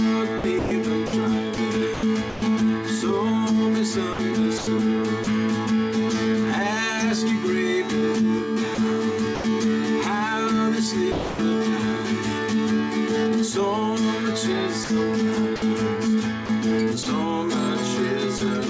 not even So misunderstood Ask your now How sleep at night So much is sometimes So much is